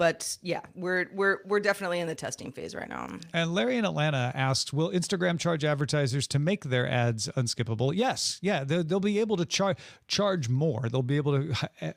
but yeah, we're we're we're definitely in the testing phase right now. And Larry in Atlanta asked, "Will Instagram charge advertisers to make their ads unskippable?" Yes, yeah, they'll, they'll be able to charge charge more. They'll be able to eh,